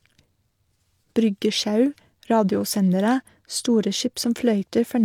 Bryggesjau, radiosendere, store skip som fløyter